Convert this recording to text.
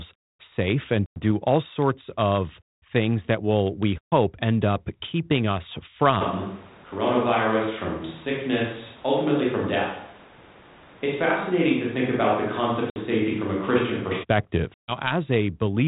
safe and do all sorts of things that will, we hope, end up keeping us from coronavirus, from sickness, ultimately from death. It's fascinating to think about the concept safety from a Christian perspective. Now, as a believer